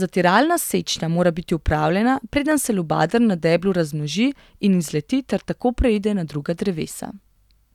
Zatiralna sečnja mora biti opravljena, preden se lubadar na deblu razmnoži in izleti ter tako preide na druga drevesa.